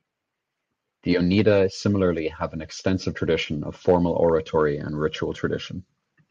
The Oneida similarly have an extensive tradition of formal oratory and ritual tradition.